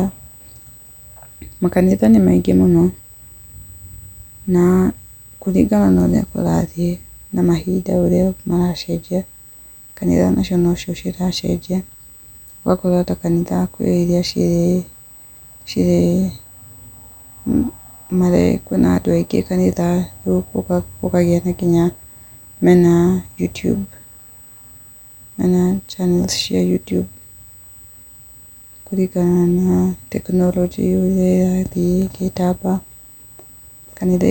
Makanitha nĩ maingi mũno. Na kũringana na ũrĩa kũrathiĩ na mahinda ũrĩa maracenjia, kanitha nacio ciracenjia, ũgakora ta kanitha kwĩ irĩa cirĩ cirĩ, marĩ kwĩna andũ aingĩ kanitha gũkũ, gũkagia nginya mena YouTube kana Channel cia YouTube kũringana na technology ũrĩa ĩrathiĩ ĩgĩtambaga kana